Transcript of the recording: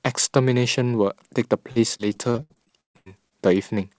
extermination will take the place later in the evening